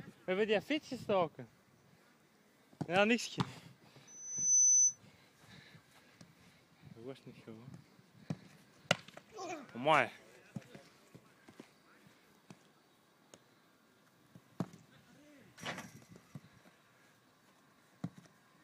Hebben die fiets gestoken? Ja, niks. Dat was niet goed. Mooi.